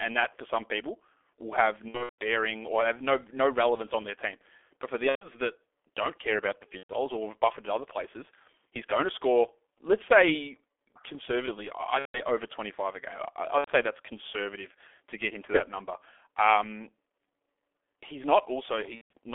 And that, for some people, will have no bearing or have no, no relevance on their team. But for the others that don't care about the field goals or have buffeted other places, he's going to score, let's say conservatively, I'd over 25 a game. I'd say that's conservative to get him to that number. Um, he's not also, he's not